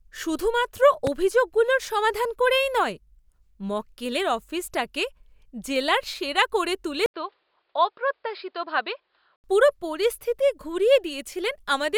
শুধুমাত্র অভিযোগগুলোর সমাধান করেই নয়, মক্কেলের অফিসটাকে জেলার সেরা করে তুলে তো অপ্রত্যাশিতভাবে পুরো পরিস্থিতিই ঘুরিয়ে দিয়েছিলেন আমাদের